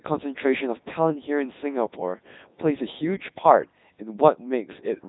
concentration of talent here in Singapore plays a huge part in the what makes it